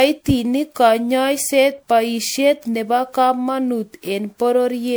kiboitinikab kanyoisiet boisiet nebo kamanut eng' bororiet